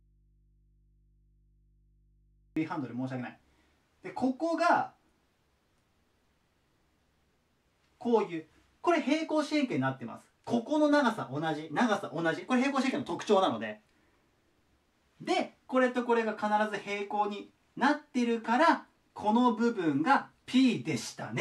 リーハンドル申し訳ない。で、ここが、こういう、これ平行四辺形になってます。ここの長さ同じ、長さ同じ。これ平行四角の特徴なので。で、これとこれが必ず平行になってるから、この部分が P でした